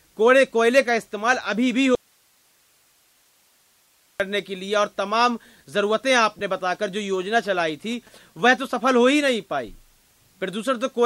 कोड़े कोयले का इस्तेमाल अभी भी हो करने के लिए और तमाम ज़रूरतें आपने बताकर जो योजना चलाई थी वह तो सफल हो ही नहीं पाई प्रदूषण तो